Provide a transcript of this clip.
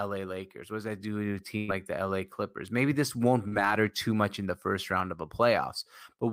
LA Lakers? What does that do to a team like the LA Clippers? Maybe this won't matter too much in the first round of a playoffs, but